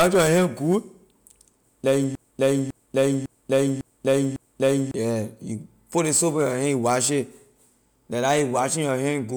wash your hand good like you yeah you put ley soap on your hand you wash it like that you washing your hand